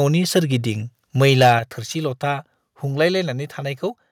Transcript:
न'नि सोरगिदिं मैला थोरसि-लथा हुंलायलायनानै थानायखौ